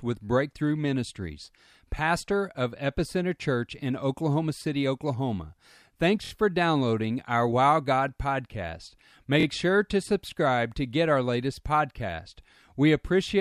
with Breakthrough Ministries, pastor of Epicenter Church in Oklahoma City, Oklahoma. Thanks for downloading our Wow God podcast. Make sure to subscribe to get our latest podcast. We appreciate